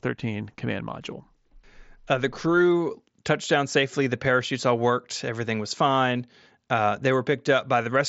13 command module. Uh, the crew touched down safely. The parachutes all worked. Everything was fine. Uh, they were picked up by the rescue